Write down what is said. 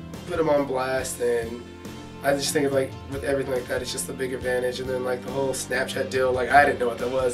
put them on blast, and I just think of, like, with everything like that, it's just a big advantage. And then, like, the whole Snapchat deal, like, I didn't know what that was